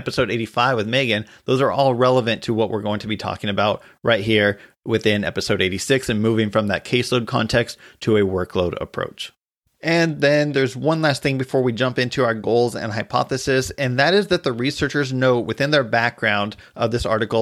episode 85 with Megan, those are all relevant to what we're going to be talking about right here within episode 86 and moving from that caseload context to a workload approach. And then there's one last thing before we jump into our goals and hypothesis, and that is that the researchers note within their background of this article